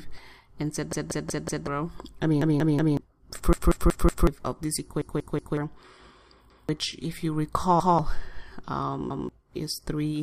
and set that equal to 0. I mean, uh, first derivative of this equation right here, which if you recall um, is 3x